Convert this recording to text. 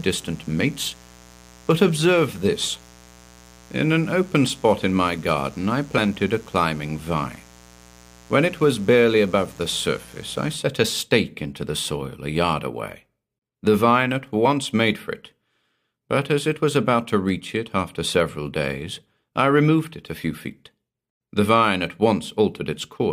distant mates. But observe this. In an open spot in my garden, I planted a climbing vine. When it was barely above the surface, I set a stake into the soil a yard away. The vine at once made for it, but as it was about to reach it after several days, I removed it a few feet. The vine at once altered its course,